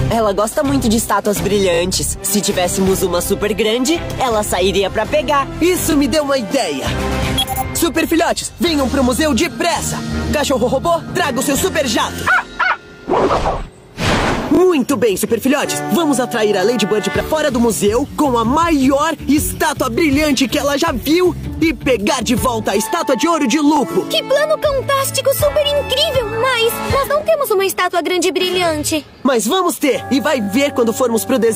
Ela gosta muito de estátuas brilhantes. Se tivéssemos uma super grande, ela sairia para pegar. Isso me deu uma ideia! Super filhotes, venham pro museu depressa! Cachorro robô, traga o seu super jato! Muito bem, super filhotes! Vamos atrair a Ladybird para fora do museu com a maior estátua brilhante que ela já viu e pegar de volta a estátua de ouro de Lupo! Que plano fantástico, super incrível! Mas, estátua grande e brilhante. Mas vamos ter! E vai ver quando formos pro